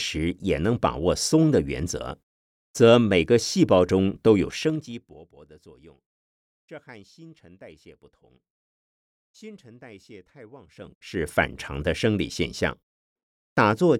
时也能把握松的原则，则每个细胞中都有生机勃勃的作用。这和新陈代谢不同，新陈代谢太旺盛是反常的生理现象。打坐